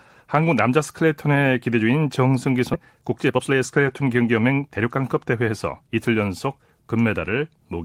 한국 남자 스켈레톤의 기대주인 정승기 국제 법슬레이 스켈레톤 경기연맹 대륙간급 대회에서 이틀 연속 금메달을